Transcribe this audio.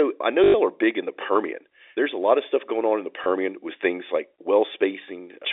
I know y'all are big in the Permian. There's a lot of stuff going on in the Permian with things like well spacing,